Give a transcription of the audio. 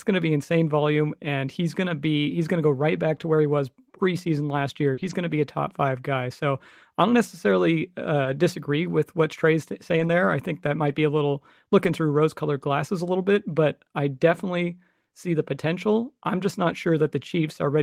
going to be insane volume. And he's going to be, he's going to go right back to where he was preseason last year. He's going to be a top five guy. So I don't necessarily uh, disagree with what Trey's saying there. I think that might be a little looking through rose colored glasses a little bit, but I definitely see the potential. I'm just not sure that the Chiefs are ready